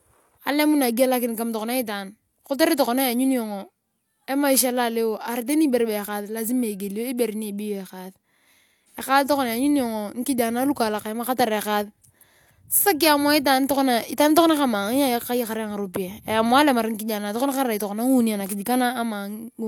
Alemun ageelakin kama tokona itaan lanyuni iyong emaisha lolea kama tokona ekaas lasima egielio lanyuni iyong ngikijanae lukaalak emamakatar ekaas itaan tokona kama ayona eamua alemar ngikijanae kama